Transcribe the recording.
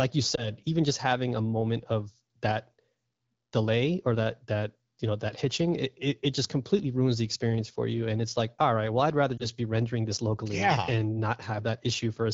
like you said, even just having a moment of that delay or that that you know that hitching it, it, it, just completely ruins the experience for you and it's like all right well i'd rather just be rendering this locally yeah. and not have that issue for a